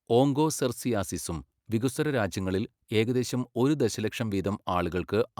ഓങ്കോസെർസിയാസിസും വികസ്വര രാജ്യങ്ങളിൽ, ഏകദേശം ഒരു ദശലക്ഷം വീതം ആളുകൾക്ക്